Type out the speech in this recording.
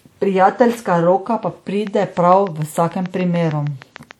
Prijateljska roka pa pride prav v vsakem primeru.